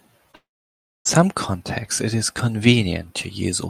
some contexts, it is convenient to use